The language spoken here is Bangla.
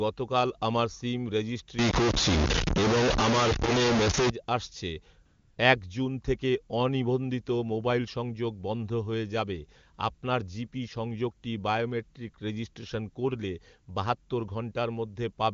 গতকাল আমার সিম রেজিস্ট্রি করছি, এবং আমার ফোনে মেসেজ আসছে, এক জুন থেকে অনিবন্ধিত মোবাইল সংযোগ বন্ধ হয়ে যাবে। আপনার জিপি সংযোগটি বায়োমাট্রিক রেজিস্ট্রেশন করলে বাহাত্তর ঘণ্টার মধ্যে